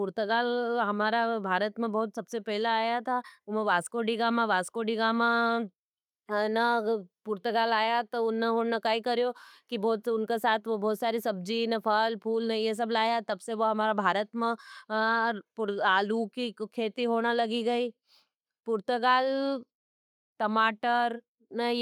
पूर्टगाल हमारा भारत में बहुत सबसे पहला आया था। वास्कोडिगा में, वास्कोडिगा में पूर्टगाल आया। तो उन्होंने काई करयो, उनका साथ बहुत सारी सबजी, फल, फूल लाया। हमारा भारत में आलू की खेती होना लगी गई। पूर्टगाल टमाटर, ये